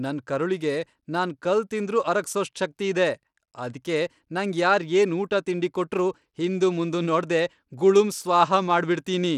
ನನ್ ಕರುಳಿಗೆ ನಾನ್ ಕಲ್ಲ್ ತಿಂದ್ರೂ ಅರಗ್ಸೋಷ್ಟ್ ಶಕ್ತಿ ಇದೆ, ಅದ್ಕೆ ನಂಗ್ ಯಾರ್ ಏನ್ ಊಟ ತಿಂಡಿ ಕೊಟ್ರೂ ಹಿಂದುಮುಂದು ನೋಡ್ದೇ ಗುಳುಂ ಸ್ವಾಹಾ ಮಾಡ್ಬಿಡ್ತೀನಿ.